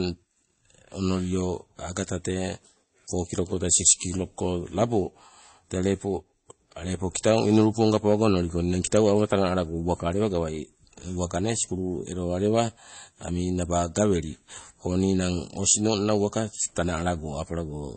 onoli agata tee four kilok koitai six kilok ko labo tee lepo, lepo kiatu inuliponga pawago onoliko ninang kitau awa tana alabai uwaka alewananing gawai. Uwaka nee sukulu elo alewa aminaba gaweli o ninang osinonna uwaka tana alago apago